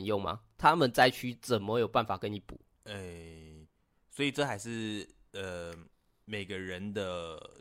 用吗？他们灾区怎么有办法跟你补？哎，所以这还是呃。每个人的